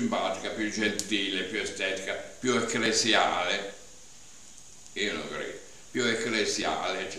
simpatica, più gentile, più estetica, più ecclesiale, io non credo, più ecclesiale,